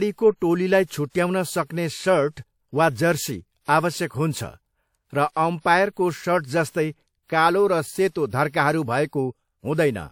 टोलीलाई छुट्याउन सक्ने सर्ट वा जर्सी आवश्यक हुन्छ र अम्पायरको सर्टजस्तै कालो र सेतो धर्काहरू भएको हुँदैन।